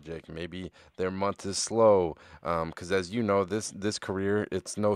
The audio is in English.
project, maybe their month is slow. Because um, as you know, this this career, it's no